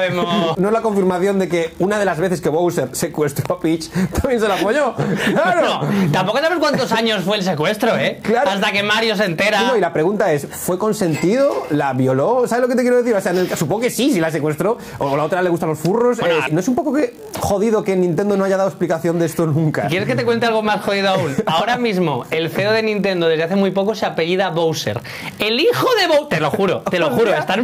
sabemos. No es la confirmación de que una de las veces que Bowser secuestró a Peach también se la apoyó. Claro. no. tampoco sabes cuántos años fue el secuestro, ¿eh? Hasta que Mario se entera. y la pregunta es: ¿fue consentido? ¿La violó? ¿Sabes lo que te quiero decir? O sea, supongo que sí, si la secuestró. O la otra le gustan los furros. ¿No es un poco que jodido que Nintendo no haya dado explicación de esto nunca? ¿Quieres que te cuente algo más jodido aún? Ahora mismo, el CEO de Nintendo desde hace muy poco se apellida Bowser. El hijo de Bowser. Te lo juro, te lo juro. Están